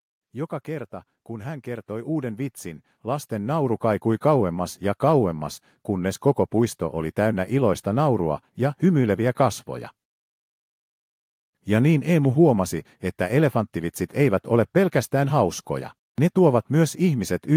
Joka kerta, kun hän kertoi uuden vitsin, lasten nauru kaikui kauemmas ja kauemmas, kunnes koko puisto oli täynnä iloista naurua ja hymyileviä kasvoja. Ja niin Eemu huomasi, että elefanttivitsit eivät ole pelkästään hauskoja. Ne tuovat myös ihmiset